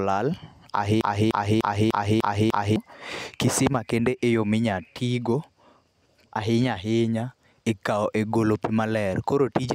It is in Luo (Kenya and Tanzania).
olal ahinya, kisima kende e yo minyalo ti go ahinya ahinya, e kawo, e golo pi maler. Koro tijni,